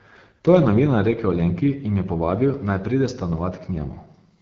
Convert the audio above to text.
To je novinar rekel Lenki in jo povabil, naj pride stanovat k njemu.